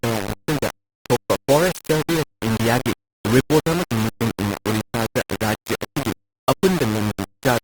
ꯇꯔꯥꯅꯤꯊꯣꯏꯗ ꯊꯣꯛꯄ forest survey of ꯏꯟꯗꯤꯌꯥꯒꯤ report ꯑꯃꯒꯤ ꯃꯇꯨꯡ ꯏꯟꯅ ꯑꯣꯔꯤꯁꯥꯗ ꯔꯥꯖ꯭ꯌ ꯑꯁꯤꯒꯤ ꯑꯄꯨꯟꯕ ꯂꯝꯒꯤ ꯆꯥꯗ